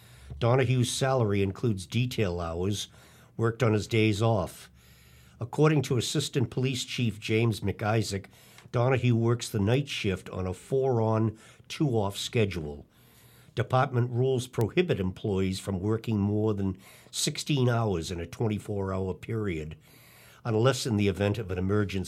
Donahue's salary includes detail hours, worked on his days off. According to Assistant Police Chief James McIsaac, Donahue works the night shift on a four on, two off schedule. Department rules prohibit employees from working more than 16 hours in a 24 hour period, unless in the event of an emergency,